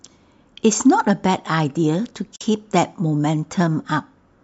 it's not A bad idea to keep that momentum up